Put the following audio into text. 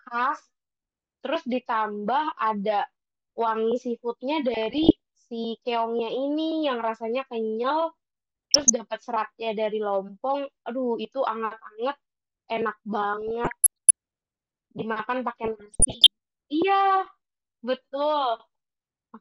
khas terus ditambah ada wangi seafoodnya dari si keongnya ini yang rasanya kenyal terus dapat seratnya dari lompong aduh itu anget-anget enak banget dimakan pakai nasi iya betul